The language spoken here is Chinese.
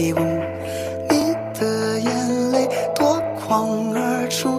舞，你的眼泪夺眶而出，